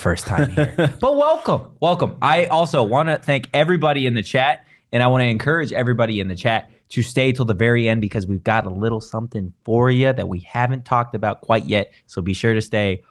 first time here. but welcome, welcome. I also want to thank everybody in the chat, and I want to encourage everybody in the chat to stay till the very end because we've got a little something for you that we haven't talked about quite yet. So be sure to stay